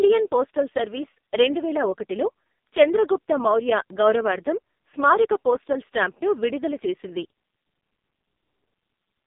Indian postal service రెండువేల ఒకటిలో చంద్రగుప్త మౌర్య గౌరవార్థం స్మారక పోస్టల్ స్టాంప్ను విడుదల చేసింది.